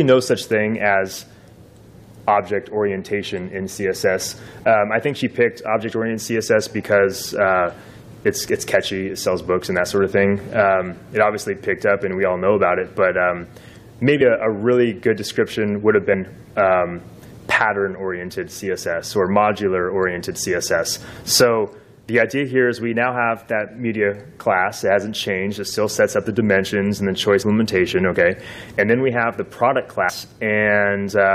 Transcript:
no such thing as object orientation in CSS. Um, I think she picked object-oriented CSS because uh, it's it's catchy, it sells books and that sort of thing. Um, it obviously picked up, and we all know about it. But um, maybe a, a, really good description would have been um, pattern-oriented CSS or modular-oriented CSS. So the idea here is we now have that media class that hasn't changed. It still sets up the dimensions and the choice implementation, okay? And then we have the product class, and,